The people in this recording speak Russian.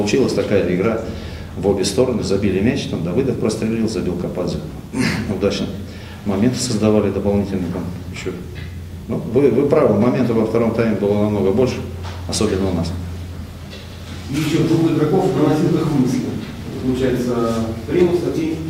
получилась такая игра в обе стороны, забили мяч, там Давыдов прострелил, забил Кападзе. Удачно. Моменты создавали дополнительные там еще. Ну, вы, вы правы, моментов во втором тайме было намного больше, особенно у нас. Ну и еще двух игроков на носилках мысли. Получается, Римус, сатин